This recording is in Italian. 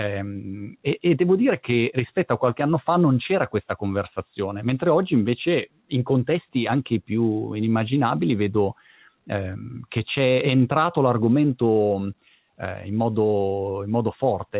ehm, e, e, devo dire che rispetto a qualche anno fa non c'era questa conversazione, mentre oggi invece in contesti anche più inimmaginabili vedo ehm, che c'è entrato l'argomento eh, in, modo, in, modo, forte,